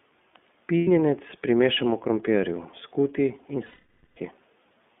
Pinjenec primešamo krompirju, skuti in